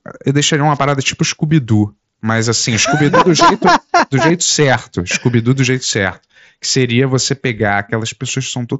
eu deixaria uma parada tipo Scooby-Doo. Mas assim, Scooby-Doo do jeito, do jeito certo. Scooby-Doo do jeito certo. Que seria você pegar aquelas pessoas que são